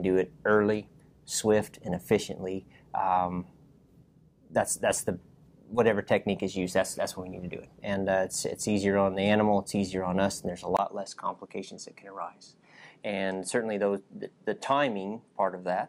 do it early, swift, and efficiently, um, that's that's the whatever technique is used, that's that's when we need to do it. And uh, it's it's easier on the animal, it's easier on us, and there's a lot less complications that can arise. And certainly, those the, the timing part of that